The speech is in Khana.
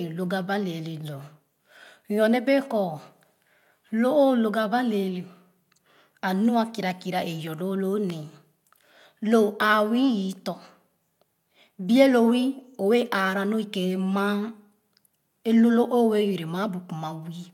a gaba lɛɛlɛ doo nyone bee kɔ lo oo log gaba lɛɛlɛ a ma kira kira bee a yɔɔloo loo nee lo o aa wii yii tɔ bie lo wii owɛɛ aara nu i wɛɛ kɛrɛ maa e lorloe o bee yere maa bu kima wii